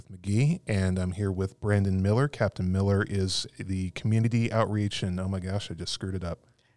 McGee and I'm here with Brandon Miller. Captain Miller is the community outreach and oh my gosh, I just screwed it up.